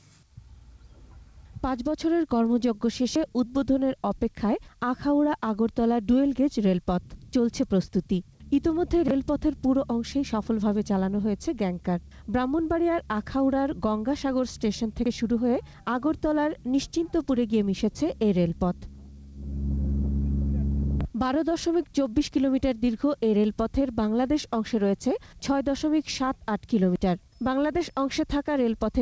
পাঁচ বছরের কর্মযজ্ঞ শেষে উদ্বোধনের অপেক্ষায় আখাউড়া আগরতলা ডুয়েল গেজ রেলপথ চলছে প্রস্তুতি ইতোমধ্যে রেলপথের পুরো অংশেই সফলভাবে চালানো হয়েছে গ্যাংকার ব্রাহ্মণবাড়িয়ার আখাউড়ার গঙ্গাসাগর স্টেশন থেকে শুরু হয়ে আগরতলার নিশ্চিন্তপুরে গিয়ে মিশেছে এ রেলপথ বারো দশমিক চব্বিশ কিলোমিটার দীর্ঘ এ রেলপথের বাংলাদেশ অংশে রয়েছে ছয় দশমিক সাত আট কিলোমিটার বাংলাদেশ অংশে থাকা রেলপথের